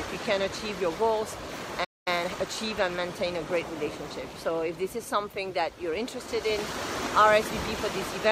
you can achieve your goals and achieve and maintain a great relationship. So if this is something that you're interested in, RSVP for this